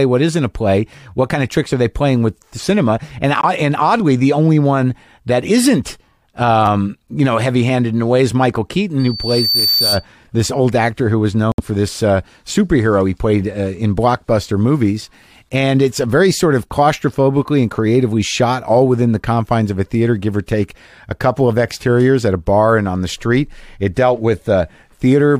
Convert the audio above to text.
What isn't a play? What kind of tricks are they playing with the cinema? And and oddly, the only one that isn't um, you know, heavy-handed in a way is Michael Keaton, who plays this uh, this old actor who was known for this uh, superhero he played uh, in blockbuster movies, and it's a very sort of claustrophobically and creatively shot, all within the confines of a theater, give or take a couple of exteriors at a bar and on the street. It dealt with uh, theater